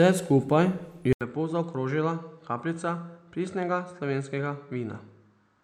skupaj je lepo zaokrožila kapljica pristnega slovenskega vina.